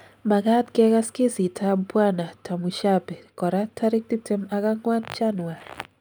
Makat kekas kesitap Bwana Tumushabe kora tarik tiptemak ang'wan Januar